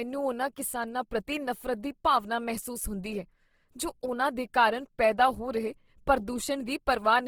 ਮੈਨੂੰ ਉਨ੍ਹਾਂ ਕਿਸਾਨਾਂ ਪ੍ਰਤੀ ਨਫ਼ਰਤ ਦੀ ਭਾਵਨਾ ਮਹਿਸੂਸ ਹੁੰਦੀ ਹੈ ਜੋ ਉਨ੍ਹਾਂ ਦੇ ਕਾਰਨ ਪੈਦਾ ਹੋ ਰਹੇ ਪ੍ਰਦੂਸ਼ਣ ਦੀ ਪਰਵਾਹ